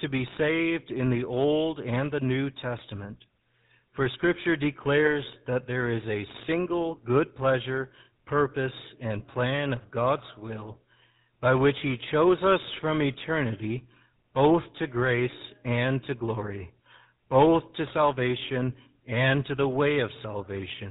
be saved in the Old and the New Testament. For Scripture declares that there is a single good pleasure, purpose, and plan of God's will by which he chose us from eternity, both to grace and to glory, both to salvation and to the way of salvation,